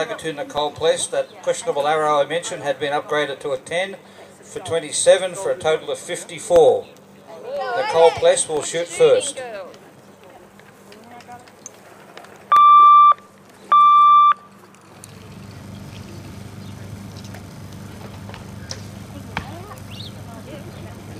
target two, Nicole Pless, that questionable arrow I mentioned had been upgraded to a 10 for 27 for a total of 54. Nicole Pless will shoot first.